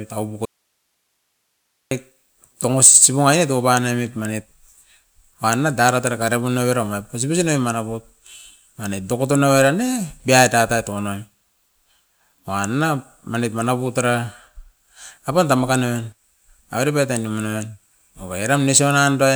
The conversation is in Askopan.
aupukoisa. Manit tongo sisipuana e toko panoimit manit, apanda darot era karepun na abiromait pusipusinuim manaput manit tokoton avera ne biat ait ait toan na. Evan nam manit manapu dera apanda makan nan airipai tai noam enan okoi eram nisunua indain,